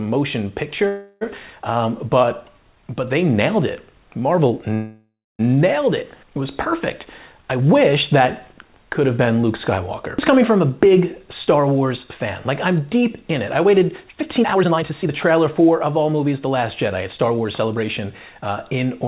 motion picture, um, but, but they nailed it. Marvel nailed it. It was perfect. I wish that could have been Luke Skywalker. It's coming from a big Star Wars fan. Like, I'm deep in it. I waited 15 hours in line to see the trailer for, of all movies, The Last Jedi at Star Wars Celebration uh, in